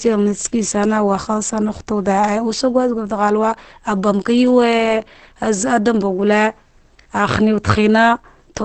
neskensana wahalsana wahalsana ghita wude ouse guskefte ghawa, abamke yewu zad dambe gule ahami wude hina to